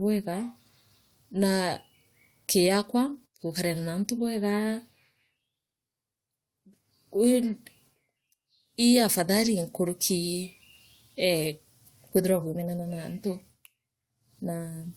naantu bwega iu ii afadhali nkuruki ee kwithirwa bwiimenana naantu naa